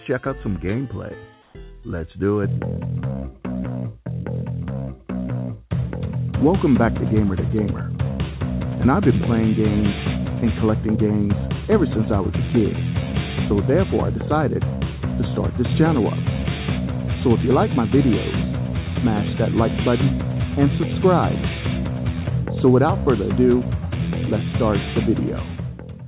check out some gameplay. Let's do it. Welcome back to Gamer to Gamer. And I've been playing games and collecting games ever since I was a kid. So therefore I decided to start this channel up. So if you like my videos, smash that like button and subscribe. So without further ado, let's start the video.